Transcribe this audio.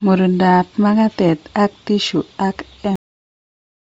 Murindab magatet ak tissue ak